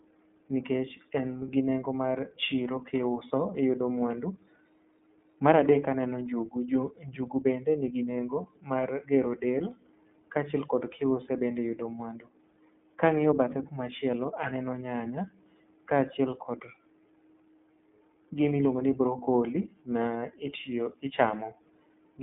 Nikech en gi nengo mar chiro kiuso iyudo mwandu. Mar adek aneno njugu, njugu bende nigi nengo mar gero del, kaachiel kod kiuse bende iyudo mwandu. Kangíyo bathe kuma chielo aneno nyanya, kaachiel kod gima iluongo ni brocolli, ma itiyo, ichamo,